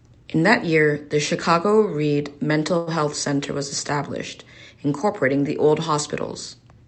In that year, the Chicago-Read Mental Health Center was established, incorporating the old hospitals.